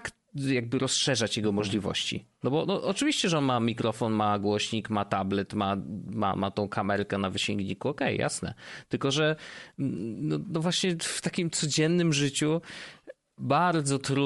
jakby rozszerzać jego mhm. możliwości. No bo no, oczywiście, że on ma mikrofon, ma głośnik, ma tablet, ma, ma, ma tą kamerkę na wysięgniku, okej, okay, jasne. Tylko, że mm, no, no właśnie w takim codziennym życiu bardzo trudno,